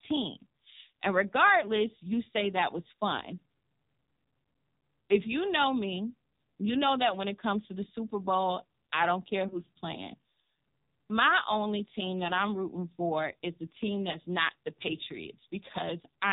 team. And regardless, you say that was fun. If you know me, you know that when it comes to the Super Bowl, I don't care who's playing. My only team that I'm rooting for is the team that's not the Patriots because